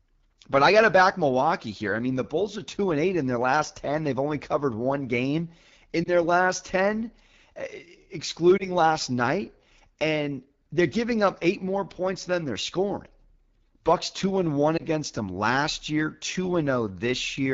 But I got to back Milwaukee here. I mean, the Bulls are 2 and 8 in their last 10. They've only covered one game in their last 10, eh, excluding last night, and they're giving up 8 more points than they're scoring. Bucks 2 and 1 against them last year, 2 and 0 this